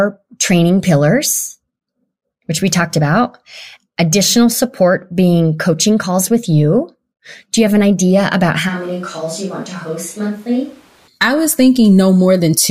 training pillars, which we talked about, additional support being coaching calls with you. Do you have an idea about how many calls you want to host monthly? I was thinking no more than